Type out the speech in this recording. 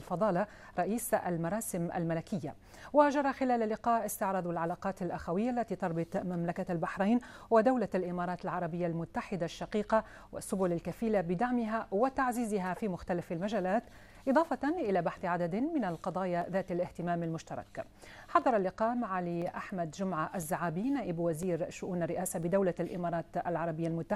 الفضالة رئيس المراسم الملكية وجرى خلال اللقاء استعراض العلاقات الأخوية التي تربط مملكة البحرين ودولة الإمارات العربية المتحدة الشقيقة والسبل الكفيلة بدعمها وتعزيزها في مختلف المجالات إضافة إلى بحث عدد من القضايا ذات الاهتمام المشترك حضر اللقاء معالي أحمد جمعة الزعابي نائب وزير شؤون الرئاسة بدولة الإمارات العربية